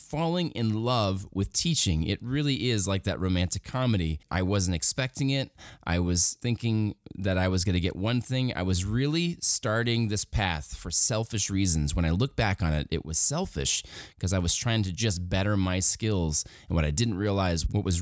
falling in love with teaching. It really is like that romantic comedy. I wasn't expecting it. I was thinking that I was going to get one thing. I was really starting this path for selfish reasons. When I look back on it, it was selfish because I was trying to just better my skills. And what I didn't realize realize what was